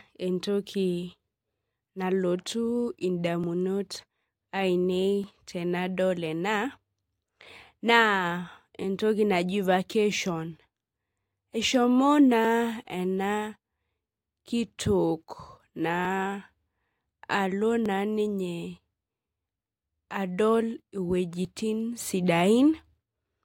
entoki nalotu ondamunot ainei tanadol ena na entoki naji vacation eshomo na ena kitok na alo na. Ninye adol iwuejitin sidain